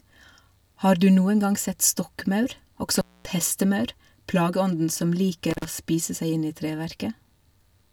Har du noen gang sett stokkmaur, også hestemaur, plageånden som liker å spise seg inn i treverket?